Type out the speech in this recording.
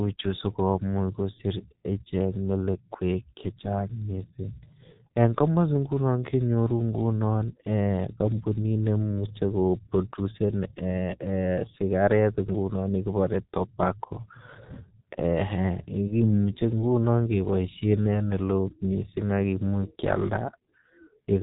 uu chu sikomuch kosich ichek melekwek chechang missing. En komosii ngunon kenyoru ngunon ee kompunit nemuche ko producen sigaret nekibore tobacco, ee nekimuche ngunon keboishen en ele oo missing ak kimuch kyalda ye